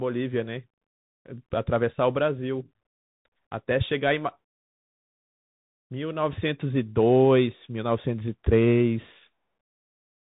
Bolívia, né? Atravessar o Brasil. Até chegar em mil mil novecentos novecentos e dois, mil novecentos e três,